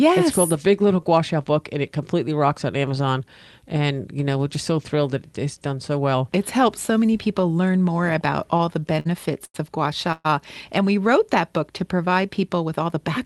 Yes. It's called The Big Little Gua Sha Book and it completely rocks on Amazon and you know we're just so thrilled that it's done so well it's helped so many people learn more about all the benefits of gua sha and we wrote that book to provide people with all the background